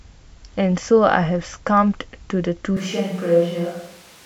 and so I have succumbed to the tuition pressure